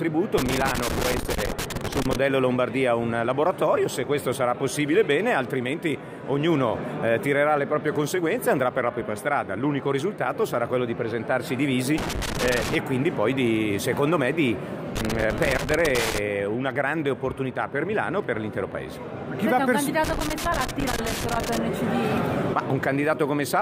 contributo, Milano può essere sul modello Lombardia un laboratorio, se questo sarà possibile bene, altrimenti ognuno eh, tirerà le proprie conseguenze e andrà per la propria strada. L'unico risultato sarà quello quello di presentarsi divisi eh, e quindi poi di, secondo me di mm, eh, perdere una grande opportunità per Milano e per l'intero paese. Aspetta, un candidato come Sala attira l'elettorato NCD? Ma un candidato come Sala